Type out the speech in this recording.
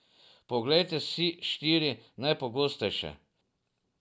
Poglejte si štiri najpogostejše.